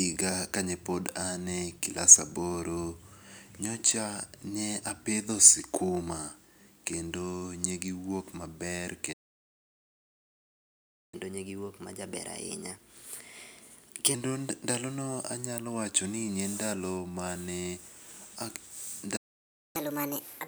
higa kanye pod en eklas aboro, nyocha nye apitho skuma kendo negiwuok maber kendo negiwuok majaber ahinya, kendo ndalono anyalo wachoni ne en ndalo mane ndalo mane